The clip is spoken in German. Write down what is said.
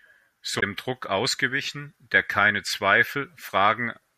So dem Druck ausgewichen, der keine Zweifel, Fragen,